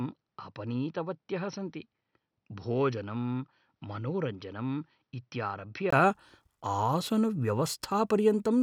अपनीतवत्यः सन्ति, भोजनम्, मनोरञ्जनम् इत्यारभ्य आसनव्यवस्थापर्यन्तं